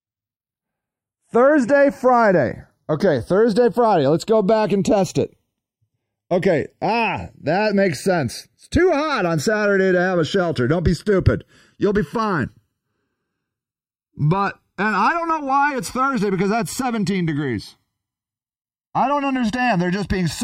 Thursday, Friday. Okay, Thursday, Friday. Let's go back and test it. Okay, ah, that makes sense. It's too hot on Saturday to have a shelter. Don't be stupid. You'll be fine. But, and I don't know why it's Thursday because that's 17 degrees. I don't understand. They're just being so